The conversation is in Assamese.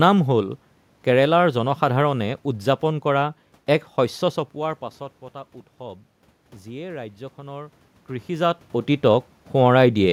ওনাম হ'ল কেৰালাৰ জনসাধাৰণে উদযাপন কৰা এক শষ্য চপোৱাৰ পাছত পতা উৎসৱ, যিয়ে ৰাজ্যখনৰ কৃষিজাত অতীতক সোঁৱৰাই দিয়ে।